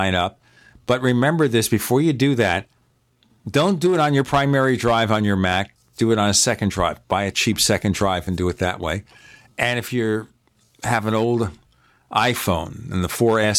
up. But remember this before you do that, don't do it on your primary drive on your Mac. Do it on a second drive. Buy a cheap second drive and do it that way. And if you have an old iPhone and the 4S